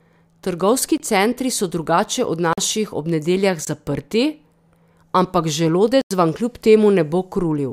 Trgovski centri so drugače od naših ob nedeljah zaprti, ampak želodec vam kljub temu ne bo krulil.